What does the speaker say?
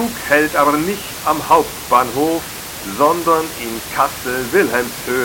Zug hält aber nicht am Hauptbahnhof, sondern in Kassel-Wilhelmshöhe.